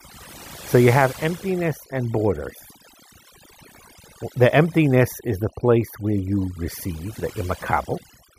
So you have emptiness and borders the emptiness is the place where you receive, the imakabel.